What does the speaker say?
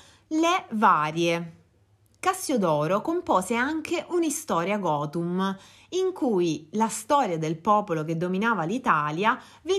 le varie, Cassiodoro compose anche un'istoria Gotum, in cui la storia del popolo che dominava l'Italia